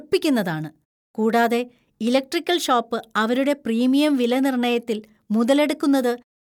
വെറുപ്പിക്കുന്നതാണ് , കൂടാതെ electrical shop അവരുടെ premium വിലനിർണ്ണയത്തിൽ മുതലെടുക്കുന്നത്